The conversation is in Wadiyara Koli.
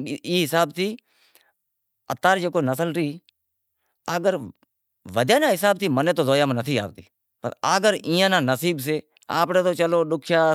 ای حساب تھی اتاں رے جیکو نسل ری وجہ منیں تو زویا میں نتھی آوتو۔ آگر ایئاں ناں نصیب سے آپیں چلو ڈوکھیا